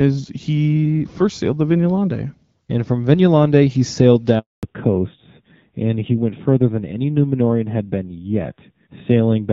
is he first sailed to Vinyalondë. And from Vinyalondë, he sailed down the coasts, and he went further than any Numenorian had been yet. Sailing